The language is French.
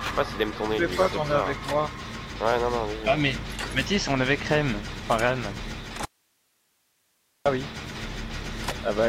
Je sais pas s'il aime tourner. Je vais pas tourner avec moi. Ouais, non, non, oui. Ah, mais Mathis, on avait crème. Enfin, rien. Ah oui. Ah bah